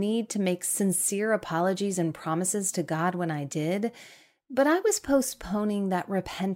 need to make sincere apologies and promises to God when I did, but I was postponing that repentance